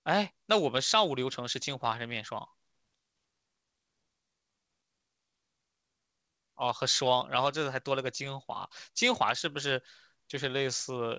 哎，那我们上午流程是精华还是面霜？哦，和霜，然后这次还多了个精华。精华是不是就是类似？